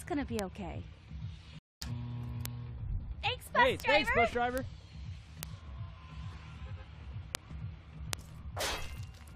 gonna be okay. Thanks, bus hey, driver! thanks, bus driver!